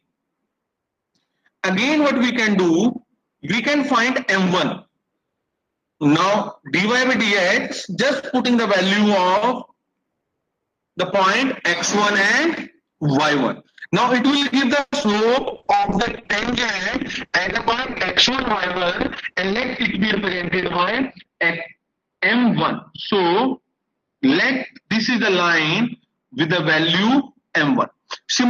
again what we can do, we can find m1. Now dy by dx, just putting the value of the point x1 and y1. Now it will give the slope of the tangent at the point x1, y1 and let it be represented by m1. So let this is the line with the value m1.